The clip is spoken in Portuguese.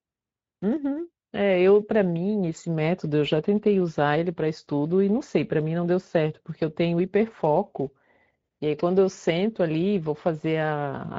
Uhum. É, eu para mim esse método eu já tentei usar ele para estudo e não sei, para mim não deu certo, porque eu tenho hiperfoco E aí, quando eu sento ali, e vou fazer a,